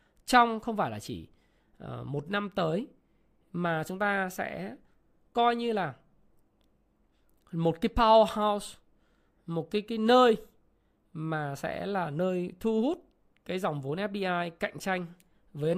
Trong không phải là chỉ uh, một năm tới mà chúng ta sẽ coi như là một cái powerhouse, một cái cái nơi mà sẽ là nơi thu hút cái dòng vốn FDI cạnh tranh với Ấn